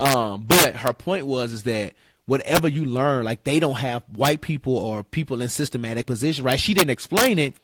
Um, but her point was is that whatever you learn, like they don't have white people or people in systematic position, right? She didn't explain it,